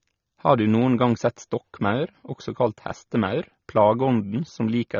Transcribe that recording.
Har du noen gang sett stokkmaur, også kalt hestemaur, plageånden som liker